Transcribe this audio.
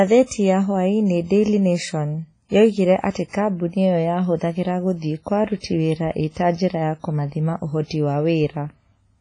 Ngathĩti ya hwainĩ daily nation, yoigire atĩ kambuni ĩyo yahũthagĩra gũthiĩ kwa aruti wĩra ita njĩra ya kũmathima ũhoti wa wĩra.